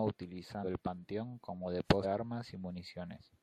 utilizando el Panteón como depósito armas y municiones.